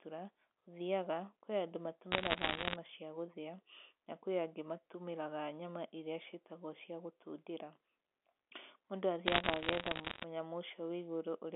ũthiaga, kwĩ andũ matumĩraga nyama cia gũthĩa, na kwĩ angĩ matũmĩraga nyama irĩa ciĩtagwo cia gũtũndĩra. Mũndũ athiaga agetha mũnyamũ ũcio wĩ igũrũ, ũrĩa